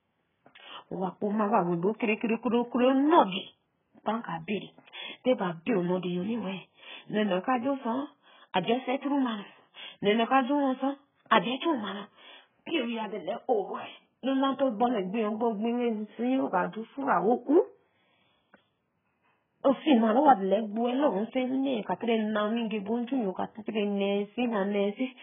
Owa kpomaba wenbo kere koronodi kparan ka aberi. te aba abe. nonee ka ju osuūn. a je feturo maru. nonee a ju osuūn. a je echun mama. mpio yo ka juni oro eh. oku nseeru furo wo oou. ofiema owo oka dela gboe looru nsewine ka tora na way ngebo njuyo ka tatari nee nsin.